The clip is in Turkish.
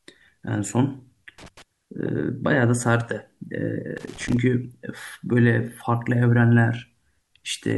en son. E, bayağı da sardı. E, çünkü f- böyle farklı evrenler, işte